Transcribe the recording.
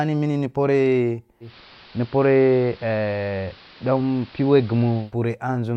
mini ni poreh ɗom pruweh ghi mu pureh a